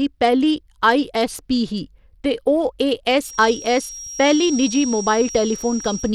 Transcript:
पैह्‌ली आई.ऐस्स.पी. ही ते ओ.ए.ऐस्स.आई.ऐस्स. पैह्‌ली निजी मोबाइल टेलीफोन कंपनी